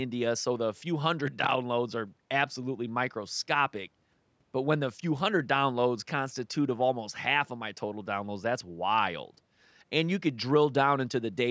India, so the few hundred downloads are absolutely microscopic. But when the few hundred downloads constitute of almost half of my total downloads, that's wild. And you could drill down into the data